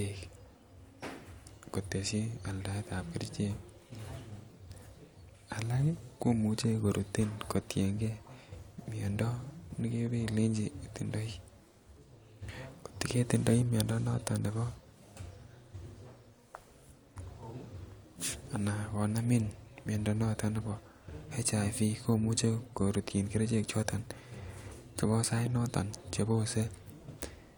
koteshi aldaetab kerichek. Alak kii komuche korutin kotiyengee miondo nekepelenjj itindoi, kotko ketindoi miondo noton nebo anan ko namin miondo noton nebo HIV komuche korutin kerichek choton chebo sait noton chebose